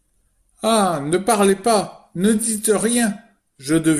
Ah ! ne parlez pas, ne dites rien !… Je deviens